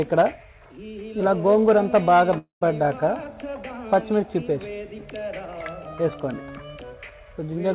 ఇక్కడ ఇలా గోంగూర అంతా బాగా మెత్తబడ్డాక పచ్చిమిర్చి పేస్ట్ వేసుకోండి జింజర్